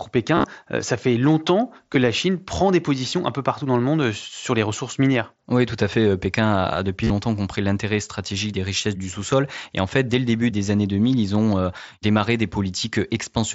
pour Pékin. ça fait longtemps que la Chine prend des positions un peu partout dans le monde sur les ressources minières. Oui, tout à fait. Euh, Pékin a, depuis longtemps compris l'intérêt stratégique des richesses du sous-sol. Et en fait, dès le début des années 2000, ils ont euh, démarré des politiques expansionnistes